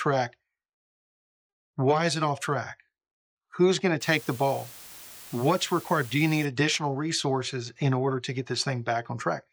track, why is it off track? Who's going to take the ball? What's required? Do you need additional resources in order to get this thing back on track?